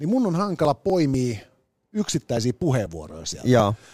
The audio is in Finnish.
niin mun on hankala poimia yksittäisiä puheenvuoroja sieltä. Joo.